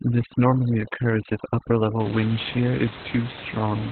This normally occurs if upper-level wind shear is too strong.